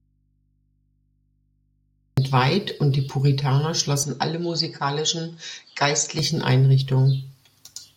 entweiht, und die Puritaner schlossen alle musikalischen geistlichen Einrichtungen.